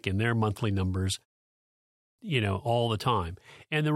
in their monthly numbers, you know, all the time. And the